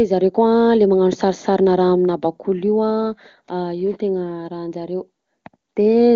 zareo koa le magnano sarisarina raha amina bakoly io a io tena rahanjareo de